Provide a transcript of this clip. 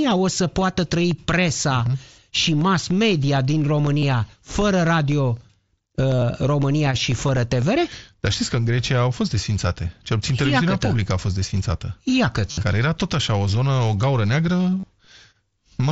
o să poată trăi presa uh-huh. și mass media din România fără radio uh, România și fără TVR? Dar știți că în Grecia au fost desfințate. Cel puțin televiziunea Iacătă. publică a fost desfințată. cătă. Care era tot așa o zonă, o gaură neagră, mă